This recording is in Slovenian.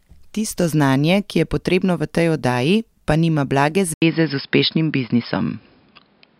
Tisto znanje, ki je potrebno v tej oddaji, pa nima blage zveze z uspešnim biznisom.